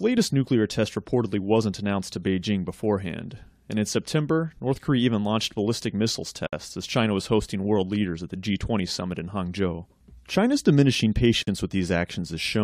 latest nuclear test reportedly wasn't announced to Beijing beforehand, and in September, North Korea even launched ballistic missiles tests as China was hosting world leaders at the G20 summit in Hangzhou. China's diminishing patience with these actions is